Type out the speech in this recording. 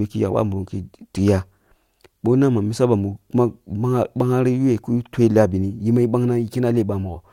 ki yak babirim ki tikya boh nama musa ba numa bag- baghari yoh ki tweh lah bene yima yiri bagna yi kenne ah leh bamogho